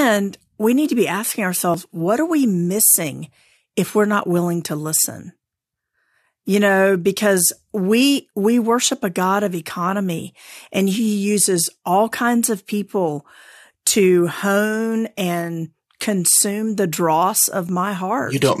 and we need to be asking ourselves what are we missing if we're not willing to listen you know because we we worship a god of economy and he uses all kinds of people to hone and consume the dross of my heart you don't